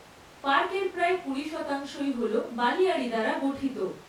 পার্কের প্রায় কুড়ি শতাংশ হল বালিয়াড়ি দ্বারা গঠিত।